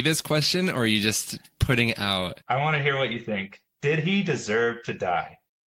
this question or are you just putting out? I want to hear what you think. Did he deserve to die?